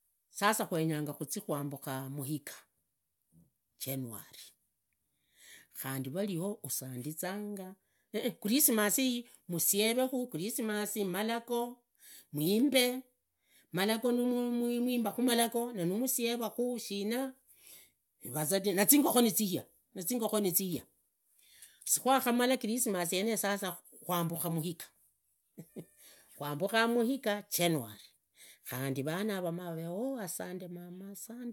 sasa kwenya khazii kwambukha muhiga january, khandi vario husandizanga enee christmasi iyi musievekhu, musieve malago. mwimbe malago numwimbakhu malago, numusievakhu shina, rivaza na zingokho niziyaa nazingokho niziga, sikwakhamala christmasi yeneyo kwambukha muhiga, khuambukha muhiga january, khandi vanara vanavereo sande mamaa